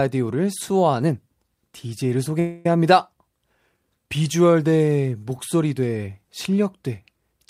라디오를 수호하는 DJ를 소개합니다. 비주얼 대 목소리 대 실력 대